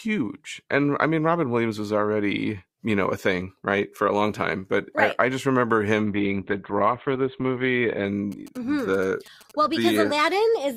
huge and i mean robin williams was already you know a thing right for a long time but right. I, I, just remember him being the draw for this movie and mm-hmm. the well because the, uh aladdin is